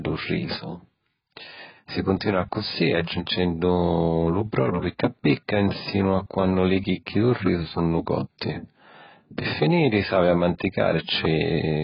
dû risu. Si cuntinua accussì, agghiuncennu lu brodu picca a picca, nsinu a quannu li chicchi dû risu sunnu cotti. Pi finiri, s’havi a 'manticari', cioè